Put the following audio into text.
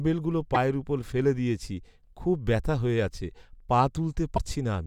ডাম্বেলগুলো পায়ের ওপর ফেলে দিয়েছি, খুব ব্যাথা হয়ে আছে। পা তুলতে পারছি না